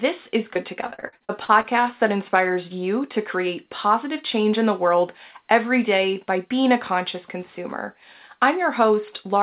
This is Good Together, the podcast that inspires you to create positive change in the world every day by being a conscious consumer. I'm your host, Laura